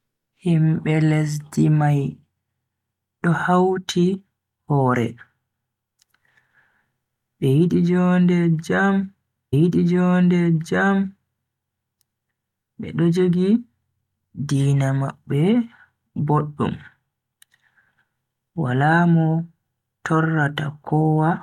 Himbe lesdi mai do hauti hore, be yidi jonde jam, bedo jogi diina mabbe boddum. Wala mo torrata kowa,